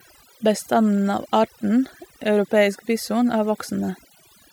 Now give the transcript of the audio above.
Bestanden av arten europeisk bison er voksende.